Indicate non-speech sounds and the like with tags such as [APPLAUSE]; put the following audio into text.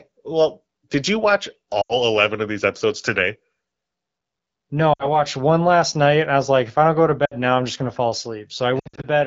[LAUGHS] well, did you watch all eleven of these episodes today? No, watched one last night and I was like, if I don't go to bed now, I'm just gonna fall asleep. So I went to bed